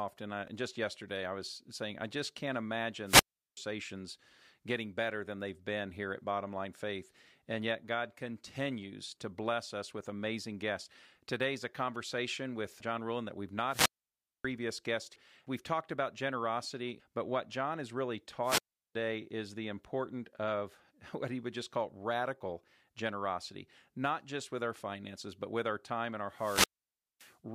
often, and uh, just yesterday I was saying, I just can't imagine conversations getting better than they've been here at Bottom Line Faith. And yet, God continues to bless us with amazing guests. Today's a conversation with John Ruhlin that we've not previous guest. We've talked about generosity, but what John has really taught today is the importance of what he would just call radical generosity, not just with our finances, but with our time and our